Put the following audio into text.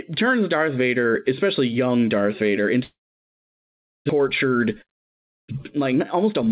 it turns darth vader especially young darth vader into tortured like almost a